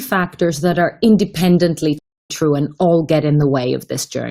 factors that are independently true and all get in the way of this